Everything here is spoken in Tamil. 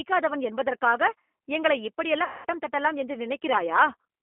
படிக்காதவன் என்பதற்காக எங்களை இப்படியெல்லாம் மட்டம் தட்டலாம் என்று நினைக்கிறாயா?